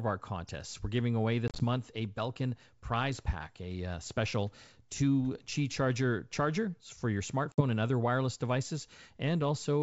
of our contests. We're giving away this month a Belkin prize pack, a uh, special two Qi charger charger for your smartphone and other wireless devices, and also